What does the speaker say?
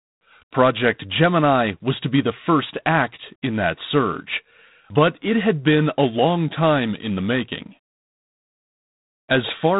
Project Gemini was to be the first act in that surge, but it had been a long time in the making. As far